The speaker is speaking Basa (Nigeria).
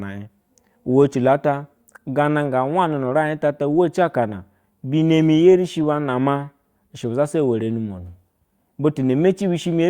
pana uwe ecilo ta gana nga wane nu rai utata waci kena, binemi erishi ba bana she bu zasa eweremio butu na mecibi shimi eri